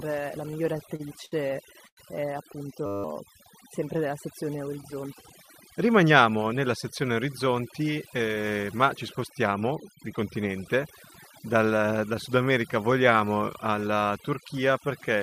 per la migliore attrice eh, appunto sempre della sezione Orizzonti. Rimaniamo nella sezione Orizzonti, eh, ma ci spostiamo di continente. Dal, dal, Sud America voliamo alla Turchia perché